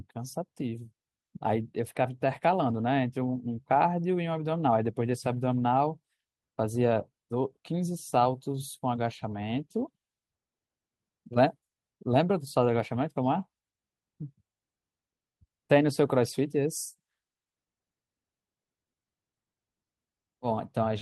cansativo. Aí eu ficava intercalando, né? Entre um, um cardio e um abdominal. Aí depois desse abdominal, fazia do- 15 saltos com agachamento. Le- Lembra do salto de agachamento, como é? Tem no seu CrossFit esse? Bom, então a